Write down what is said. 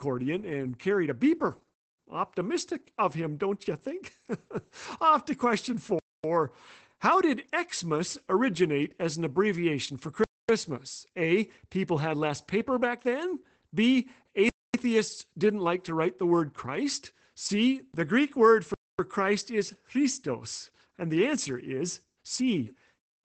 accordion and carried a beeper. Optimistic of him, don't you think? Off to question four. How did Xmas originate as an abbreviation for Christmas? A. People had less paper back then. B. Atheists didn't like to write the word Christ. C. The Greek word for Christ is Christos. And the answer is C.